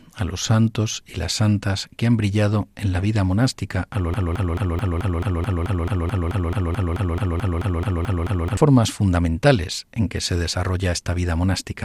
a los santos y las santas que han brillado en la vida monástica a lo formas fundamentales en que se desarrolla esta vida monástica,